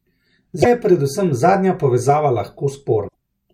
je predvsem zadnja povezava lahko sporna?